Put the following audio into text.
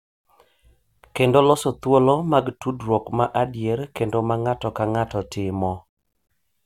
Kendo loso thuolo mag tudruok ma adier kendo ma ng’ato ka ng’ato timo.